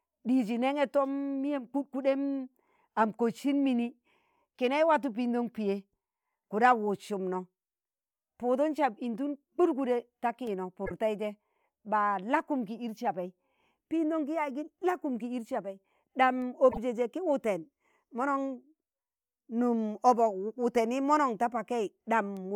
ɗiji, nẹẹng̣ẹ tọm miyem kakuɗem am kotsin mini kinai watu pindan piye kudau wut sumno pụdum sab indun kudguɗe ta kiino pur taije ɓa lakum ki id sabei, pindon ki yaaj kum lakum ki id sabai ɗam objeje ki wuten monon num obok wuteni monon ta pakai ɗam